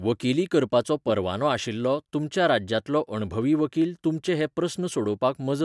वकिली करपाचो परवानो आशिल्लो तुमच्या राज्यांतलो अणभवी वकील तुमचे हे प्रस्न सोडोवपाक मजत